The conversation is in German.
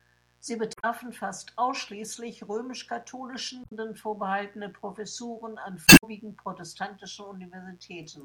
Sie betrafen fast ausschließlich römisch-katholischen Lehrenden vorbehaltene Professuren an vorwiegend protestantischen Universitäten.